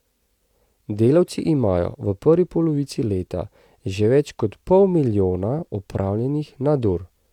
Delavci imajo v prvi polovici leta že več kot pol milijona opravljenih nadur.